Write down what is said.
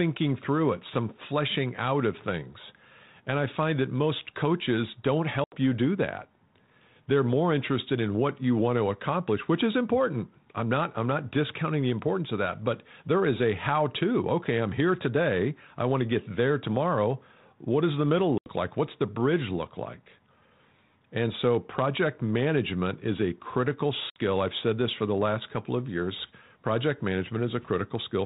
thinking through it, some fleshing out of things. And I find that most coaches don't help you do that. They're more interested in what you want to accomplish, which is important. I'm not I'm not discounting the importance of that, but there is a how to. Okay, I'm here today. I want to get there tomorrow. What does the middle look like? What's the bridge look like? And so project management is a critical skill. I've said this for the last couple of years. Project management is a critical skill